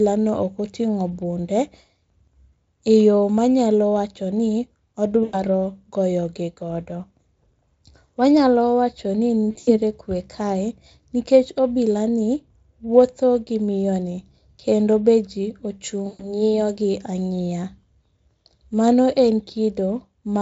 obilano okoting'o bunde e yo manyalo wachoni odwaro goyo gi godo. Wanyalo wachoni nitiere kwe kae nikech obilani wuotho gi miyoni kendo jii ochung' ng'iyogi ang'iya, mano en kido